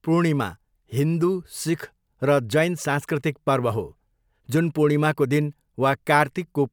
पूर्णिमा हिन्दु, सिख र जैन सांस्कृतिक पर्व हो, जुन पूर्णिमाको दिन वा कार्तिकको